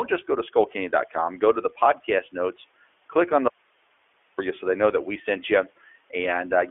just go to skullcandy.com, go to the podcast notes, click on the you so they know that we sent you, and uh,